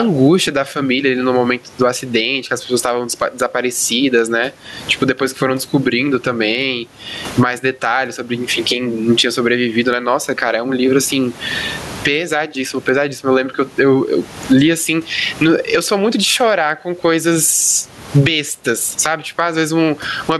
angústia da família ali no momento do acidente, que as pessoas estavam despa- desaparecidas, né? Tipo, depois que foram descobrindo também mais detalhes sobre, enfim, quem não tinha sobrevivido, né? Nossa, cara, é um livro assim Pesadíssimo, pesadíssimo. Eu lembro que eu, eu, eu li assim. no- eu sou muito de chorar com coisas bestas, sabe? Tipo, às vezes um- uma